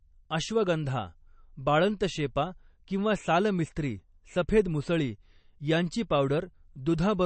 अश्वगंधा बाळंतशेपा किंवा सालमिस्त्री सफेद मुसळी यांची पावडर दुधाबरोबर